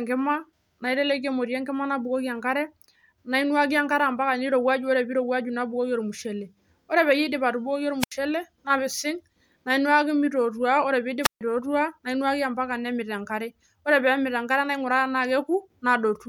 enkima, naiteleki emoti enkima nabukoki enkare, nainuaki enkare ambaka nirowuaju wore pee irowuaja nabukoki ormushele. Wore pee aidip atubukoki ormushele, napising, nainuaki mitootua, wore pee idip aitootua, nainuaki ambaka nemit enkare. Wore pee emit enkare nainguraa enaa keeku, nadotu.